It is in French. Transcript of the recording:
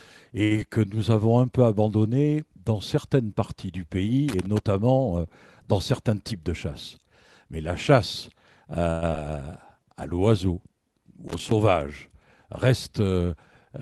et que nous avons un peu abandonnées dans certaines parties du pays et notamment euh, dans certains types de chasse. Mais la chasse euh, à, l'oiseau ou au sauvage reste, euh,